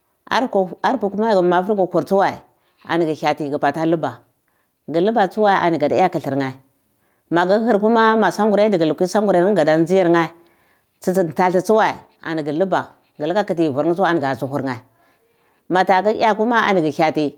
arpue kuma kur kama ani gha hyati ghu bata laba ghu laba tsuwai ani gadayo felir rheh magu hir kuma gha luku kwi songurair nheh tsi tsi ntali tsuwai gu tuba gu luba kiti yibo nheh ani ga hyati